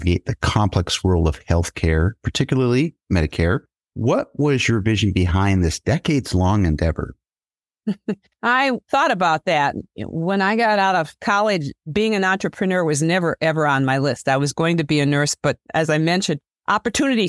navigate the complex world of healthcare, particularly Medicare. What was your vision behind this decades long endeavor? I thought about that. When I got out of college, being an entrepreneur was never, ever on my list. I was going to be a nurse, but as I mentioned, opportunities